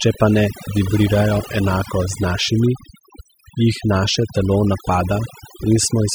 Če pa ne vibrirajo enako z našimi, jih naše telo napada in smo